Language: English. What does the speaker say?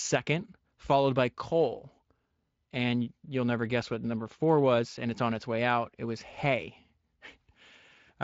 second, followed by coal. And you'll never guess what number four was, and it's on its way out. It was hay. All